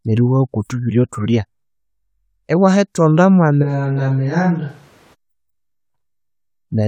neru iwihaku othubiryo thulya. Iwahithonda mwamighandamighanda neru